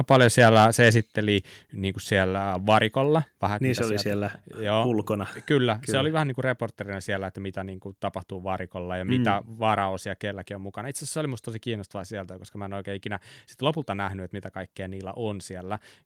paljon siellä, se esitteli niinku siellä varikolla. Vähän niin se oli sieltä, siellä joo, ulkona. Kyllä, kyllä, se oli vähän niinku reporterina siellä, että mitä niinku tapahtuu varikolla ja mm. mitä varaosia kelläkin on mukana. Itse asiassa se oli musta tosi kiinnostavaa sieltä, koska mä en oikein ikinä sit lopulta nähnyt, että mitä kaikkea niillä on siellä